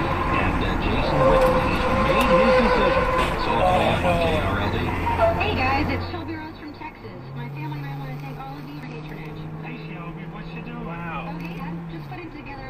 And uh, Jason Witten made his decision. So it's up on JRLD. Hey guys, it's